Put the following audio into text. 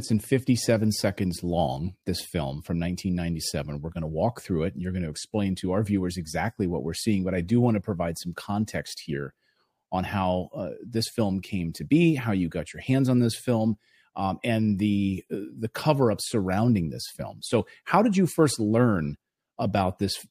and 57 seconds long, this film from 1997. We're going to walk through it, and you're going to explain to our viewers exactly what we're seeing. But I do want to provide some context here on how uh, this film came to be, how you got your hands on this film, um, and the uh, the cover up surrounding this film. So, how did you first learn about this